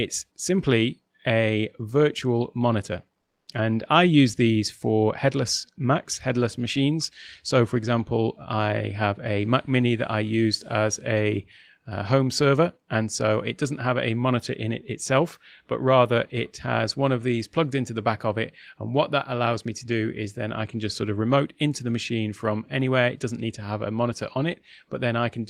It's simply a virtual monitor. And I use these for headless Macs, headless machines. So, for example, I have a Mac Mini that I used as a home server. And so it doesn't have a monitor in it itself, but rather it has one of these plugged into the back of it. And what that allows me to do is then I can just sort of remote into the machine from anywhere. It doesn't need to have a monitor on it, but then I can